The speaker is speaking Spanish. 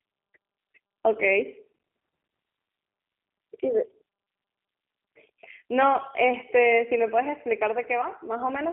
Ok. Y de- No, este, si me puedes explicar de qué va, más o menos.